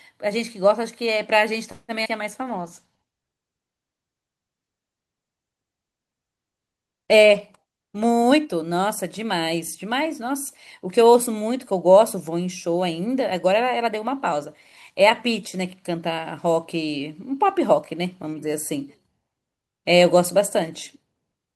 a gente que gosta, acho que é pra gente também, que é a mais famosa. Muito! Nossa, demais, demais. Nossa, o que eu ouço muito, que eu gosto, vou em show ainda. Agora ela, ela deu uma pausa. É a Pitty, né, que canta rock, um pop rock, né? Vamos dizer assim. É, eu gosto bastante.